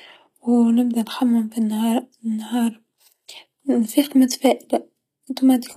و نبدا نخمم في النهار-نهار، نفيق متفائله، كيما قاتلك